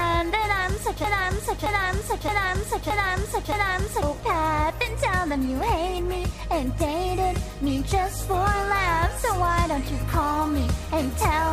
a psychopath And tell them you hate me and dated me just for laughs So why don't you call me and tell